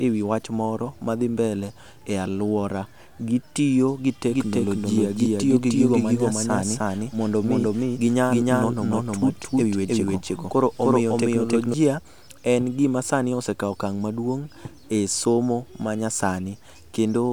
ewi wach moro madhi mbele e aluora gitioyo gi teknolojia gitiyo gi gigo manyasani mondo mi ginyal nono matut ewi weche go koro omiyo teknolojia en gima sani osekawo okang' maduong' e somo manyasani kendo